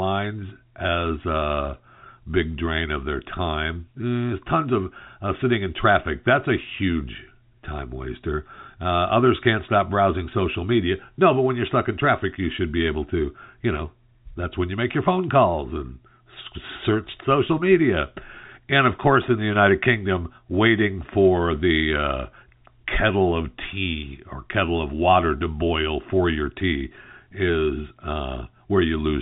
lines as a big drain of their time. There's tons of uh, sitting in traffic. That's a huge time waster. Uh, others can't stop browsing social media. No, but when you're stuck in traffic, you should be able to, you know, that's when you make your phone calls and search social media. And of course, in the United Kingdom, waiting for the uh, kettle of tea or kettle of water to boil for your tea is uh, where you lose